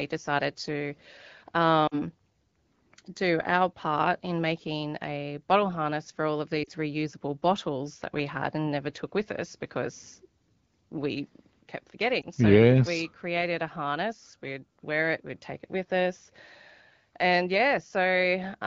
we decided to um, do our part in making a bottle harness for all of these reusable bottles that we had and never took with us because we kept forgetting. So yes. we created a harness, we'd wear it, we'd take it with us. And yeah, so